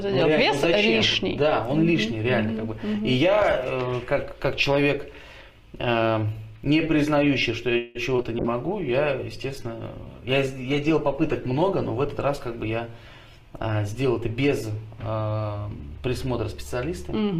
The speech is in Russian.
ну, делать. Ну, Вес зачем? лишний. Да, он лишний, реально. Как бы. угу. И я, э, как, как человек, э, не признающий, что я чего-то не могу, я, естественно, я, я делал попыток много, но в этот раз как бы я э, сделал это без... Э, присмотр специалиста. Угу.